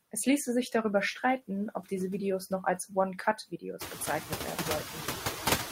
Es ließe sich darüber streiten, ob diese Videos noch als "One-Cut-Videos" bezeichnet werden sollten.